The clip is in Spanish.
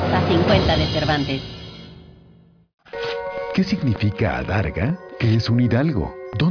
a 50 de Cervantes. ¿Qué significa adarga? ¿Qué es un hidalgo?